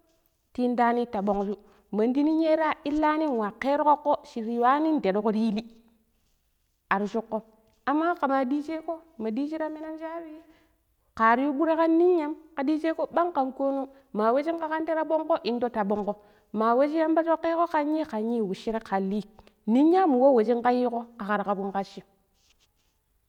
ta idani ta ɓong shu mandi ninya ra illani wa kero kokko shir yuwani tedgo ti illi ar shukkom amma kama ɗiije go ma ɗiiji ramina shabi kar yu ɓure kan ninyam ka ɗiija go ɓang kan konong ma wa shinga kan ɗei ra ɓongo indo ta ɓongo ma wa shi yamba shokke go ka yi kan yi washire kan lee ninya mu wa wai shinga yigo kagar kabun kashim.